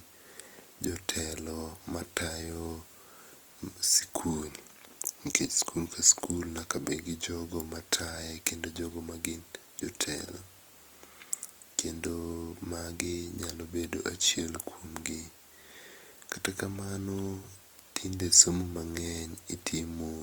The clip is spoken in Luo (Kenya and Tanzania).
jotelo matayo sikul nikech sikul ka sikul nyaka bed gi jogo mataye kendo jogo magin jotelo. Kendo magi nyalo bedo achiel kuom gi. Kata kamano tinde somo mang'eny itimo